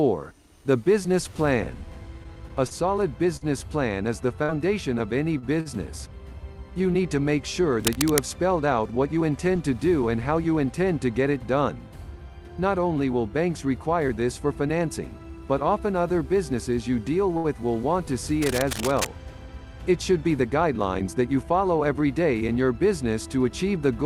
4. The business plan. A solid business plan is the foundation of any business. You need to make sure that you have spelled out what you intend to do and how you intend to get it done. Not only will banks require this for financing, but often other businesses you deal with will want to see it as well. It should be the guidelines that you follow every day in your business to achieve the